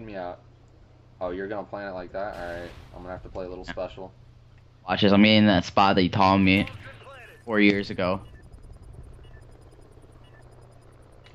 me out. Oh, you're gonna plan it like that? Alright. I'm gonna have to play a little special. Watch this. I'm getting that spot that you told me four years ago.